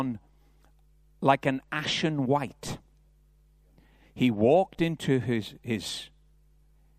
like an ashen white. He walked into his, his,